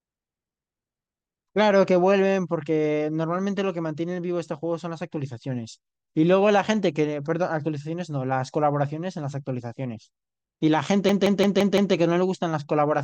Claro que vuelven porque normalmente lo que mantiene vivo este juego son las actualizaciones. Y luego la gente que, perdón, actualizaciones no, las colaboraciones en las actualizaciones. Y la gente que no le gustan las